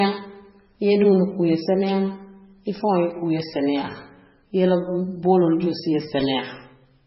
i ye i diŋolu kuu i ye seneyaa i faŋo ye i kuu i ye seneyaa, i ye i la booloolu joosi i ye seneyaa.